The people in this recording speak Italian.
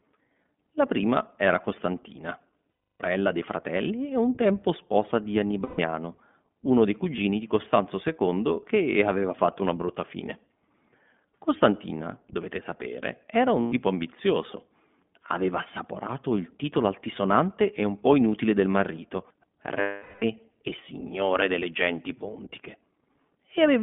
La prima era Costantina, sorella dei fratelli e un tempo sposa di Annibaliano, uno dei cugini di Costanzo II che aveva fatto una brutta fine. Costantina, dovete sapere, era un tipo ambizioso. Aveva assaporato il titolo altisonante e un po' inutile del marito, re re e signore delle genti pontiche e aveva